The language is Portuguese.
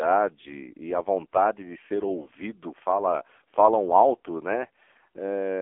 e a vontade de ser ouvido fala, falam alto, né? É,